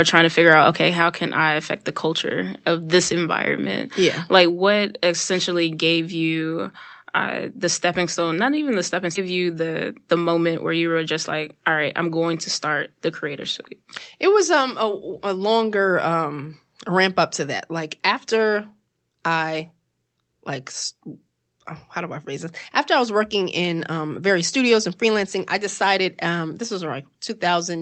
trying to figure out okay, how can I affect the culture of this environment? Yeah. Like what essentially gave you the stepping stone not even the stepping gave you the the moment where you were just like all right i'm going to start the creator suite it was um a, a longer um ramp up to that like after i like how do I phrase this? After I was working in um, various studios and freelancing, I decided um, this was like 2009